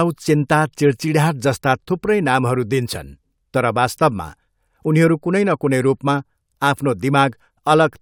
चिन्ता चिढचिढाहट जस्ता थुप्रै नामहरू दिन्छन् तर वास्तवमा उनीहरू कुनै न कुनै रूपमा आफ्नो दिमाग अलग